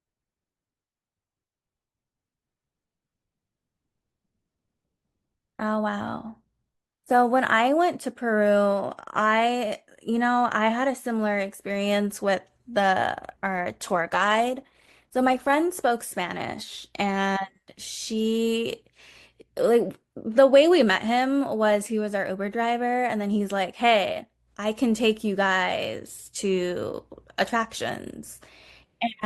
Oh, wow. So when I went to Peru, I, you know, I had a similar experience with the our tour guide. So my friend spoke Spanish and she like the way we met him was he was our Uber driver and then he's like, "Hey, I can take you guys to attractions."